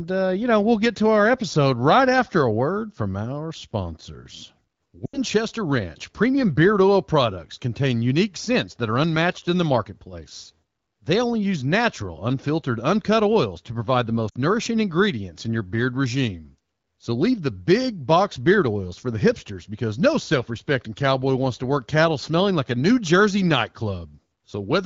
uh, you know, we'll get to our episode right after a word from our sponsors. Winchester Ranch premium beard oil products contain unique scents that are unmatched in the marketplace. They only use natural, unfiltered, uncut oils to provide the most nourishing ingredients in your beard regime. So leave the big box beard oils for the hipsters because no self respecting cowboy wants to work cattle smelling like a New Jersey nightclub. So whether